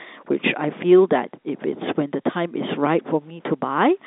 which I feel that if it's when the time is right for me to buy